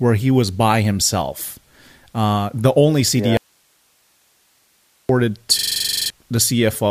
where he was by himself, uh, the only CDI, reported the CFO.